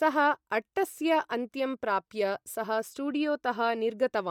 सः अट्टस्य अन्त्यं प्राप्य, सः स्टूडियोतः निर्गतवान्।